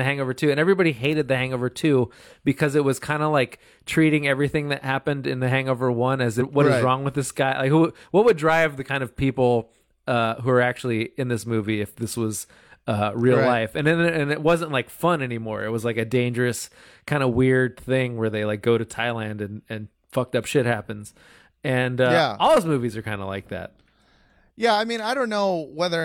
hangover 2 and everybody hated the hangover 2 because it was kind of like treating everything that happened in the hangover 1 as what what right. is wrong with this guy like who what would drive the kind of people uh, who are actually in this movie if this was uh, real right. life. And then and it wasn't like fun anymore. It was like a dangerous kind of weird thing where they like go to Thailand and and fucked up shit happens. And uh, yeah. all his movies are kind of like that. Yeah, I mean, I don't know whether